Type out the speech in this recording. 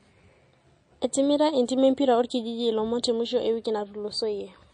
Etimira entiim empira orkijiji ilomon te musho e wiki natulusoyie.